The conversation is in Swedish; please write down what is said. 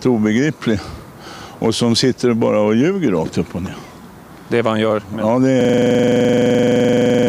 obegriplig och som sitter bara och ljuger rakt upp och ner. Det är vad han gör? Men... Ja, det är